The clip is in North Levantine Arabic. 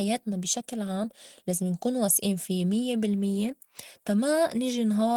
حياتنا بي شكل عام لازم نكون واسئين في ميّة بالميّة تا ما نجي نهار